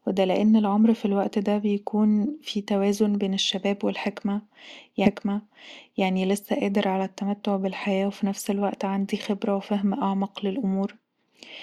ودا لان العمر في الوقت دا بيكون فيه توازن بين الشباب والحكمه يعني لسه قادر علي التمتع بالحياه وفي نفس الوقت عندي خبره وفهم اعمق للأمور،